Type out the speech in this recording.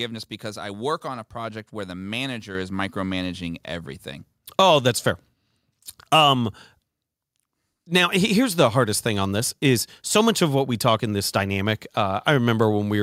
because I work on a project where the manager is micromanaging everything. Oh, that's fair. Um, now here's the hardest thing on this is so much of what we talk in this dynamic uh, i remember when we